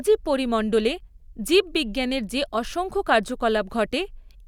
সজীব পরিমণ্ডলে জীববিজ্ঞানের যে অসংখ্য কার্যকলাপ ঘটে,